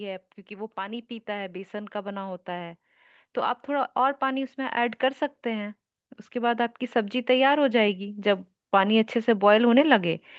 है क्योंकि वो पानी पीता है बेसन का बना होता है तो आप थोड़ा और पानी उसमें ऐड कर सकते हैं उसके बाद आपकी सब्जी तैयार हो जाएगी जब पानी अच्छे से बॉयल होने लगे